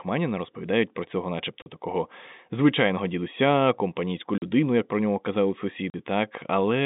Рахманіна розповідають про цього, начебто, такого звичайного дідуся, компанійську людину, як про нього казали сусіди, так. Але